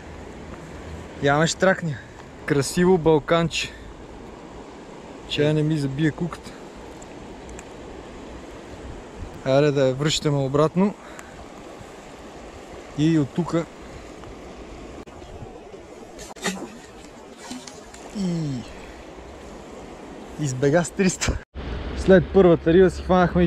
Яме ще штракня. Красиво балканче. Че не ми забие куката. Аре да я връщаме обратно. И от тук... И... Избега с 300. След първата риба си хванахме и